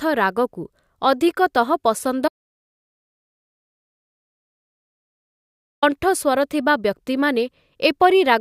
ରାଗକୁ ଅଧିକତଃ ପସନ୍ଦ କଣ୍ଠସ୍ୱର ଥିବା ବ୍ୟକ୍ତିମାନେ ଏପରି